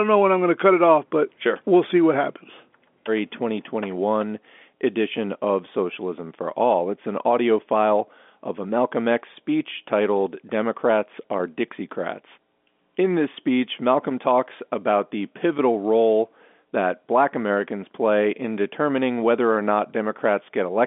don't know when I'm going to cut it off, but sure. we'll see what happens. A 2021 edition of Socialism for All. It's an audio file of a Malcolm X speech titled Democrats Are Dixiecrats. In this speech, Malcolm talks about the pivotal role that black Americans play in determining whether or not Democrats get